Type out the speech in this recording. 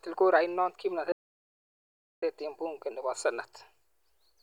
kurainot kimnatet eng bunge ne bo ssenet.